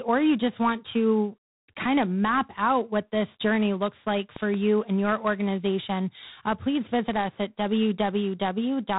or you just want to kind of map out what this journey looks like for you and your organization, uh, please visit us at www.connection.com.